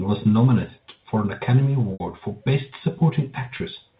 was nominated for an Academy Award for Best Supporting Actress